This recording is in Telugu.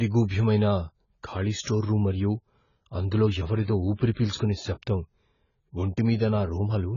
గూభ్యమైన ఖాళీ స్టోర్ రూమ్ మరియు అందులో ఎవరిదో ఊపిరి పీల్చుకునే శబ్దం, ఒంటిమీద నా రోమాలు